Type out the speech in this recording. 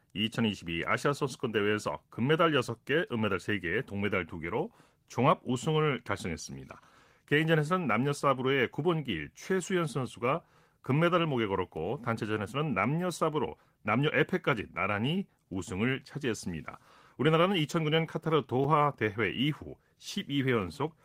2022 아시아 선수권 대회에서 금메달 6개, 은메달 3개, 동메달 2개로 종합 우승을 달성했습니다. 개인전에서는 남녀 사브로의 9본길 최수연 선수가 금메달을 목에 걸었고 단체전에서는 남녀 사브로 남녀 에페까지 나란히 우승을 차지했습니다. 우리나라는 2009년 카타르 도하 대회 이후 12회 연속